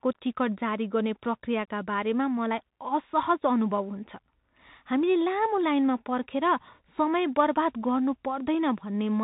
ticket जारी गर्ने प्रक्रियाका बारेमा मलाई असहज अनुभव हुन्छ, हामीले लामो लाइनमा पर्खेर समय बर्बाद गर्नुपर्दैन भन्ने